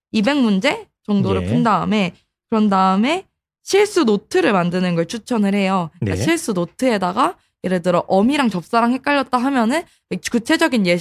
200문제 정도를 예. 푼 다음에 그런 다음에 실수 노트를 만드는 걸 추천을 해요. 그러니까 네. 실수 노트에다가 예를 들어 어미랑 접사랑 헷갈렸다 하면은 구체적인 예시를